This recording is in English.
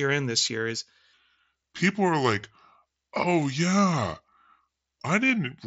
year and this year, is people are like, oh yeah, I didn't